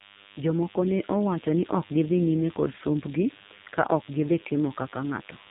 jomko ne owacho ni ok gidhi nyime kod somb gi ka ok gidhi timo kaka ng'ato